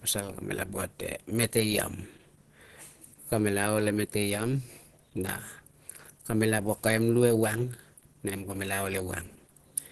pasal kamela buat e meteiang. Kamela ol e meteiang na kamela wuak kamem lu ewang, namem ka mela ol ewang.